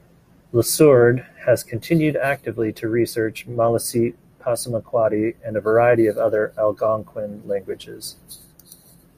LeSourd has continued actively to research Maliseet-Passamaquoddy and a variety of other Algonquian languages.